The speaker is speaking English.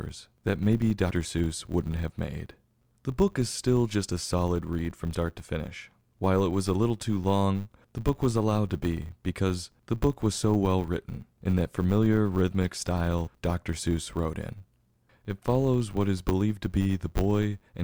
that maybe Dr. Seuss wouldn't have made. The book is still just a solid read from start to finish. While it was a little too long, the book was allowed to be because the book was so well written in that familiar rhythmic style Dr. Seuss wrote in. It follows what is believed to be the boy and